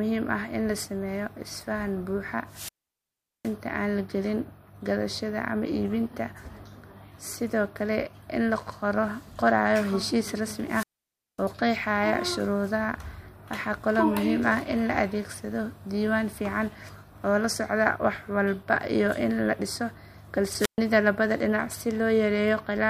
muhiim ah in la sameeyo isfahan buuxa inta aan la gelin gadashada ama iibinta sidoo kale in la qorayo heshiis rasmi oo qeexaya shuruudaha waxaa kaloo muhiim ah in la adeegsado diiwaan fiican oo la socdo wax walba iyo in la dhiso kalsoonida labada dhinac si loo yareeyo